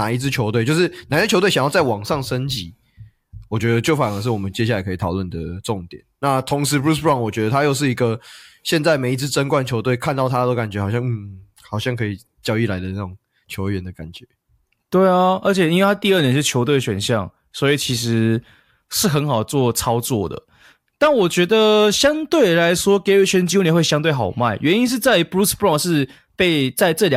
哪一支球队？就是哪支球队想要再往上升级？我觉得就反而是我们接下来可以讨论的重点。那同时，Bruce Brown 我觉得他又是一个现在每一支争冠球队看到他都感觉好像嗯，好像可以交易来的那种球员的感觉。对啊，而且因为他第二年是球队选项，所以其实。是很好做操作的，但我觉得相对来说，g 交易圈今年会相对好卖。原因是在 Bruce Brown 是被在这两